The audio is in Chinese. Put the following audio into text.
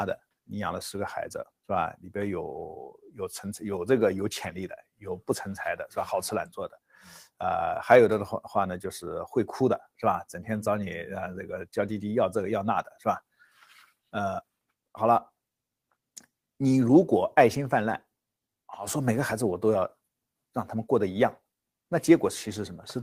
的，你养了十个孩子是吧？里边有有成有这个有潜力的，有不成才的是吧？好吃懒做的，啊，还有的的话话呢就是会哭的是吧？整天找你啊这个娇滴滴要这个要那的是吧？呃，好了，你如果爱心泛滥，啊，说每个孩子我都要让他们过得一样，那结果其实什么？是